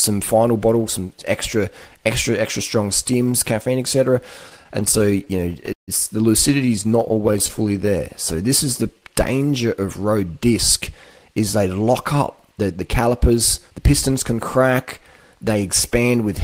some final bottle, some extra, extra, extra strong stims, caffeine, etc. And so you know, it's the lucidity's not always fully there. So this is the danger of road disc, is they lock up. The, the calipers, the pistons can crack, they expand with